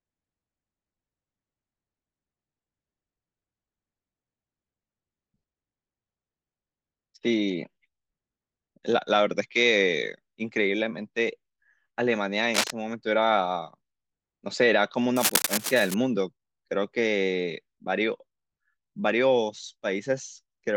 Sí, la, la verdad es que increíblemente Alemania en ese momento era, no sé, era como una potencia del mundo. Creo que varios, varios países, creo